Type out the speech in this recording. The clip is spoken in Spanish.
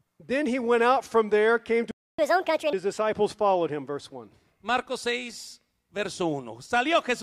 Then he went out from there, came to his own country, and his disciples followed him. Verse 1. Marcos 6, verso 1. Salió Jesús